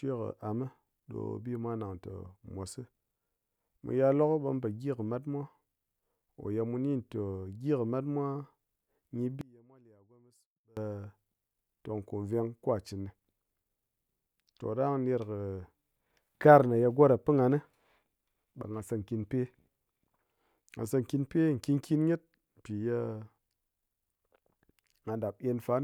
shwe kɨ am, ɗò bi mwa nang te mosɨ. Mu yal lokɨ ɓe mu pò gyi kɨ mat mwa, kò ye mu ni tè gyi kɨ mat mwa nyi ɓi ye mwa lè gha gomis ɓe tong ko veng kwà cɨn nɨ. To ɗang ner kɨ kar nè ye go ɗa pin ngan nɨ ɓe nga se nkìnpe. Nga se nkinpe pe nkìn-kin nyet. Mpì yè nga ɗap ēn fan